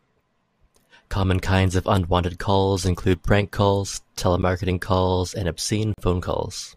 Common kinds of unwanted calls include prank calls, telemarketing calls, and obscene phone calls.